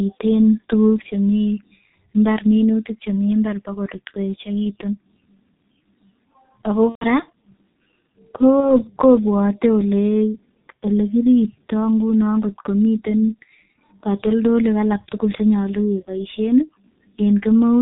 en tuguk chemii mbar minutik chemii mbar bakorut koeechekitun ako kora kobwote elekiriptoo ngunon ngotkomiten katoltolik alak tugul chenyolu keboisien en kemeut